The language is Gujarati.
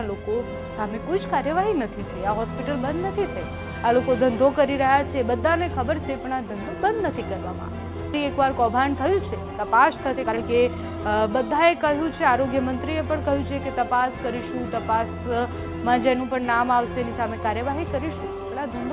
લોકો સામે કોઈ જ કાર્યવાહી નથી થઈ આ હોસ્પિટલ બંધ નથી થઈ આ લોકો ધંધો કરી રહ્યા છે બધાને ખબર છે પણ આ ધંધો બંધ નથી કરવામાં ફરી એકવાર કૌભાંડ થયું છે તપાસ થશે કારણ કે બધાએ કહ્યું છે આરોગ્ય મંત્રીએ પણ કહ્યું છે કે તપાસ કરીશું તપાસમાં જેનું પણ નામ આવશે એની સામે કાર્યવાહી કરીશું પણ આ ધંધો